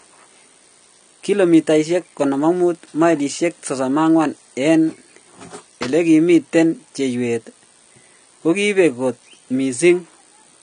55km mailishe 34 en elegimiten cheiwet kogipek kot missing